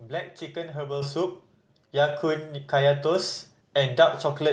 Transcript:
black chicken herbal soup Ya Kun Kaya Toast and dark chocolate